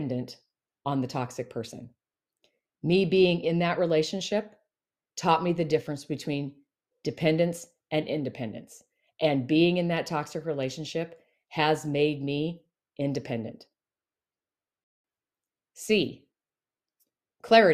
on the toxic person. Me being in that relationship taught me the difference between dependence and independence. And being in that toxic relationship has made me independent. C, clarity.